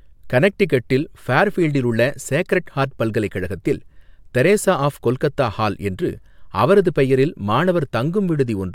கனெக்டிகட்டில், ஃபேர்ஃபீல்டில் உள்ள Sacred Heart பல்கலைக்கழகத்தில் தெரேசா ஆஃப் கொல்கத்தா ஹால் என்று அவரது பெயரில் மாணவர் தங்கும் விடுதி ஒன்று